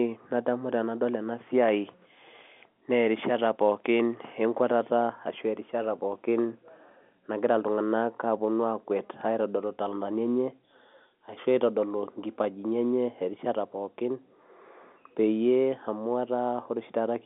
nadamuu tenadol enaa siai naa erishata naagiraa ilntunganak akwet aitodoluu talanta idoluu kipaji erishata pookin peyiee elakii amuu